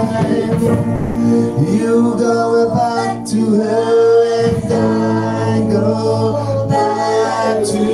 time You go back to her